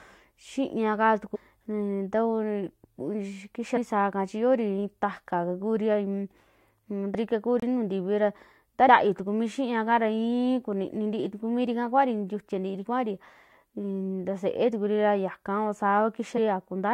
xi'iña kaa tukura nem takuu kixaa mi sa'a ika yoori ii taka kakuriaa ntachiri kakuri nuju ntivi ra taa nintayuu mi xi'iña ikunini ntii tuku miriika kuaari nitiutia ntiiri kuaari mtaseetukuri a yakaa kixaari ya kunta